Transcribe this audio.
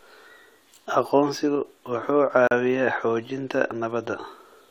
Aqoonsigu wuxuu caawiyaa xoojinta nabadda.